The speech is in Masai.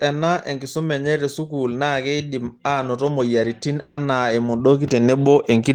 ena enkisuma enye tusukuul naa keidim aanoto moyiaritn anaa emodoki tenebo